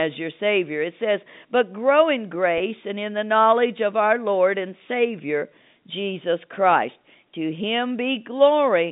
as your Savior. It says, But grow in grace and in the knowledge of our Lord and Savior, Jesus Christ. To him be glory